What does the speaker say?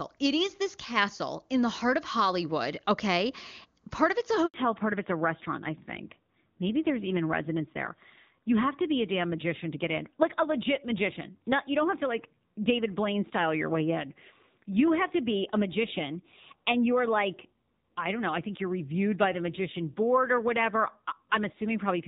It is this castle in the heart of Hollywood, okay? Part of it's a hotel, part of it's a restaurant, I think. Maybe there's even residents there. You have to be a damn magician to get in, like a legit magician. Not you don't have to like David Blaine style your way in. You have to be a magician, and you're like I don't know. I think you're reviewed by the magician board or whatever. I'm assuming probably